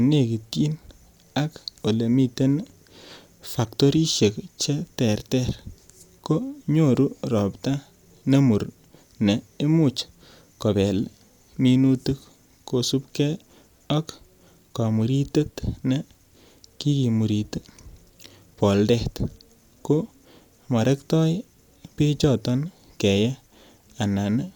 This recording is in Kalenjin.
chenekityin ak olemiten factorisiek cheterter konyoru ropta nemur neimuch kobel minutik kosipke ak komuritet nekikimurit boltet ko morektoi bechoton keyee anan